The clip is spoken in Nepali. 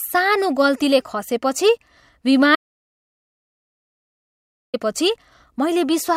सानो गल्तीले खसेपछि विमानस्थलको बाहिरिएपछि मैले विश्वास